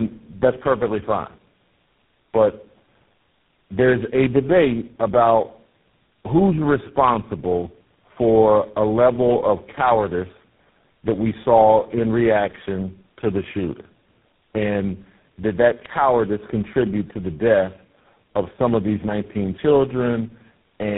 and that's perfectly fine. But there's a debate about who's responsible for a level of cowardice that we saw in reaction to the shooter. And did that cowardice contribute to the death of some of these 19 children